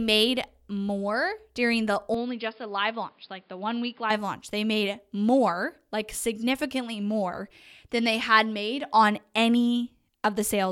made more during the only just the live launch, like the one week live launch. They made more, like significantly more than they had made on any of the sales